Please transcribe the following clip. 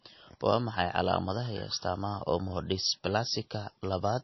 Waa maxay calaamadaha iyo astaamaha Omodysplasika labaad?